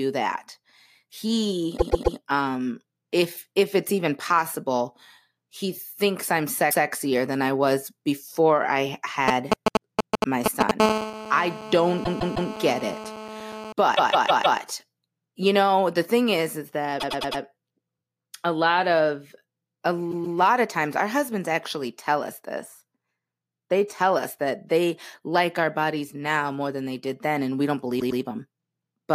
that he um if if it's even possible he thinks i'm sexier than i was before i had my son. I don't get it. But, you know, the thing is, is that a lot of, a lot of times our husbands actually tell us this. They tell us that they like our bodies now more than they did then, and we don't believe them